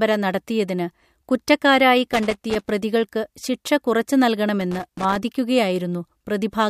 നടത്തിയതിന് കുറ്റക്കാരായി കണ്ടെത്തിയ പ്രതികൾക്ക് ശിക്ഷ കുറച്ച് നൽകണമെന്നു വാദിക്കുകയായിരുന്നു പ്രതിഭാഗം